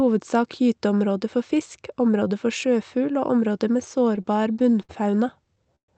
hovedsak gyteområder for fisk, områder for sjøfugl og områder med sårbar bunnfauna.